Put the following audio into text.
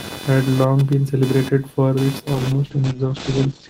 had long been celebrated for its almost inexhaustible